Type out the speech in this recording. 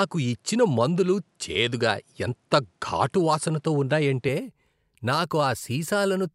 నాకు ఇచ్చిన మందులు చేదుగా, ఎంత ఘాటు వాసనతో ఉన్నాయంటే నాకు ఆ సీసాలను